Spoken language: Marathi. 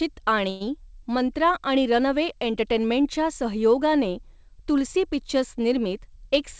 आणि मंत्रा आणि रनअवे एंटरटेनमेंटच्या सहयोगाने तुलसी पिक्चर्स निर्मित एक